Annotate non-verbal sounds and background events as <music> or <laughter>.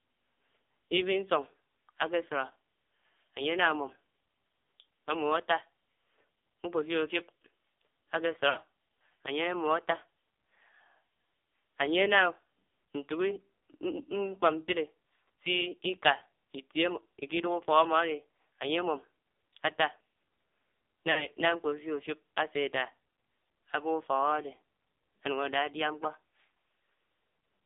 even nsung ákpè fudó ányè ádá mu̱m ámu̱m àtà, mkpòhfiòfiòp ákè sòró ányè ámu̱m àtá ányè ànà, ntòk <hesitation> mkpò ntèdè sika Itie ámò ikuduk Itiè ámò ádè ányè ámu̱m átà nághà mkpòhfiòfiòp ásè dà ábub ufòk ámmò ádèdé ánuk ásè dà àdià mkpò.